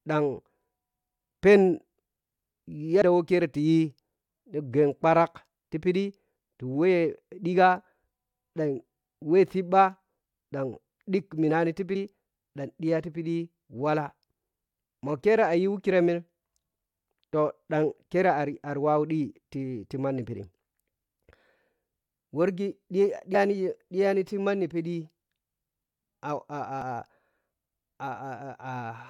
ɗan phenyadda wo kere ta tiyi ti ghiyeng ɓharak ti phiɗi ti wɛ ɗhiga ɗan wɛ shipɓa ɗan dhig minnani ti phiɗi ɗan dhiyati phiɗi wala mo kera ayum wɛkireti ton ɗan kera ar ar wawu ɗhiɗi titi manni phiɗi worghi ɗhi dhiyani timan ni phiɗi a